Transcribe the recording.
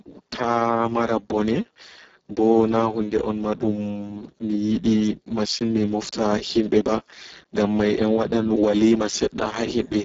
taa mara bone bo na hunde on ma ɗum miyiɗi masin mi mofta himɓe ba ngam may enwada walima seɗɗa haa himɓe